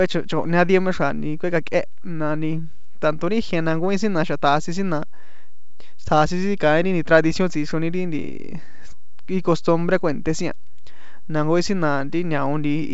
kꞌuéchonhan dio méxra̱ nti kuékjakꞌé na nti tanto ri ijiena nkojin sin na na̱xa̱ tjasin sin na na̱xa̱ tjasin sin kaín ri tradicio tsixroni ri nti costumbre kue̱nté sin na nkojin sin na ri ñao